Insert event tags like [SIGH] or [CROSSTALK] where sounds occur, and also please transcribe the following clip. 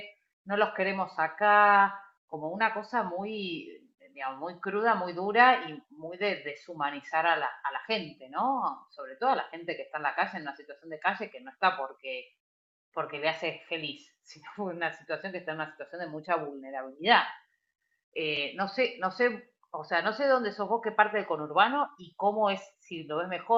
no los queremos acá, como una cosa muy, digamos, muy cruda, muy dura y muy de deshumanizar a la, a la gente, ¿no? Sobre todo a la gente que está en la calle, en una situación de calle que no está porque, porque le hace feliz, [LAUGHS] sino una situación que está en una situación de mucha vulnerabilidad eh, no sé, no sé, o sea, no sé dónde sos vos, qué parte del conurbano y cómo es, si lo ves mejor,